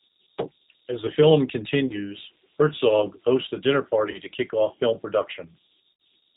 As the film continues, Herzog hosts a dinner party to kick off film production.